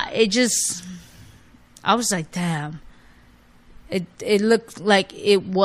it just, I was like, damn. It it looked like it